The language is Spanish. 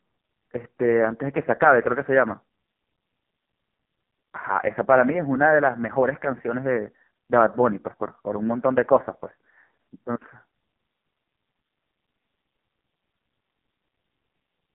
este, Antes de que se acabe, creo que se llama. Ajá, esa para mí es una de las mejores canciones de, de Bad Bunny, pues, por, por un montón de cosas, pues. Entonces,